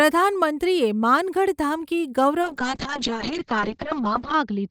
પ્રધાનમંત્રીએ માનગઢધામ કી ગૌરવ ગાથા જાહેર કાર્યક્રમમાં ભાગ